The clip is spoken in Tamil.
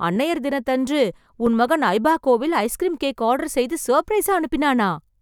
அன்னையர் தினத்தன்று, உன் மகன் ஐபாகோவில், ஐஸ்க்ரீம் கேக் ஆர்டர் செய்து சர்ப்ரைஸா அனுப்பினானா...